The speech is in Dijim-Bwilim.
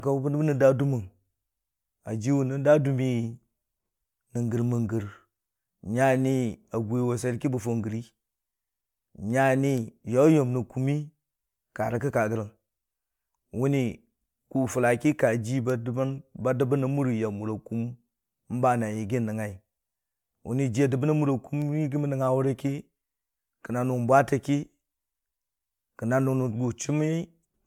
a jiwʊ nən da dʊmimi nən gərmən gər, nya ni a gʊwe wa swiyer ki bə faʊ gəri, nya ni yoyom nən kumimi karə kə ka gərəng mənni gʊ fʊla ki ka gʊji ba dəbbən a mura kʊmm n'ba na yɨgii nəngngai, mənni jiya dəb bən a muriya kum mən yɨgii mən nəngnga wʊ rə ki, kə na nu bwatə ki kə na nʊ nən gʊ chiimi